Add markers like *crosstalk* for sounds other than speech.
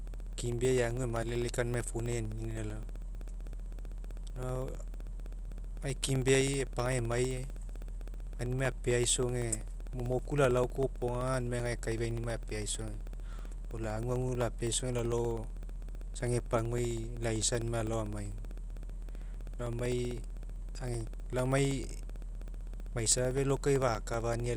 Kimbe eagu emalele kai aunima phone ai aniniani alao amai *hesitation* gae kimbe ai epagai emai aunimai apeaisage mo'o moku lalao isa ega paguai laisa alao amai, alao amai, alao amai, age laomai faisa felo kai fa'a kafania,